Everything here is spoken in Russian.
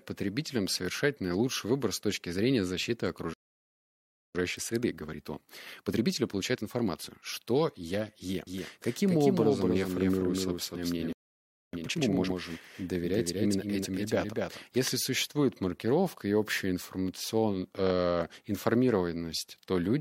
потребителям совершать наилучший выбор с точки зрения защиты окружающей среды, говорит он. Потребители получают информацию, что я ем, каким образом я формирую собственное мнение, почему мы можем доверять именно этим ребятам. Если существует маркировка и общая информацион, э, информированность, то люди